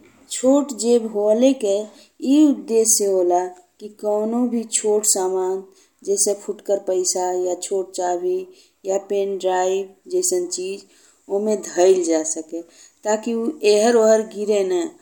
छोट जेब होल के ए उद्देश्य होला कि कउनो भी छोट सामान जैसे फुटकर पैसा या छोट चाभी या पेनड्राइव जइसन चीज ओमे धईल जा सके ताकि उ हेर ओहर गिरे ना